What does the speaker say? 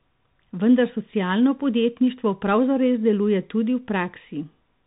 Vendar socialno podjetništvo prav zares deluje tudi v praksi!